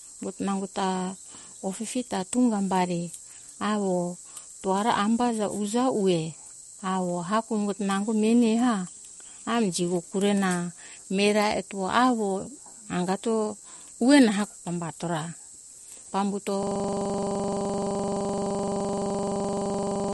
nango ta opipi ta tunga bari avo toha ra ambara baja uja ue avo hako ungo ta nango meni eha ami jigo kure na mihe ra eto avo angato ue na hako pamba to ra. pambuto